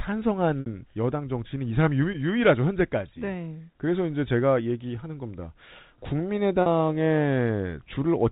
찬성한 여당 정치인은 이 사람이 유, 일하죠 현재까지. 네. 그래서 이제 제가 얘기하는 겁니다. 국민의당에 줄을